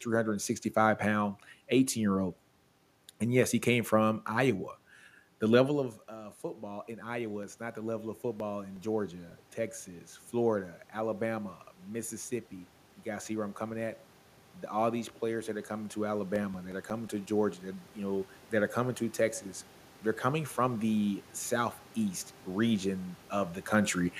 365 pound, 18 year old. And yes, he came from Iowa. The level of uh, football in Iowa is not the level of football in Georgia, Texas, Florida, Alabama, Mississippi. You guys see where I'm coming at? all these players that are coming to Alabama, that are coming to Georgia, that you know, that are coming to Texas, they're coming from the southeast region of the country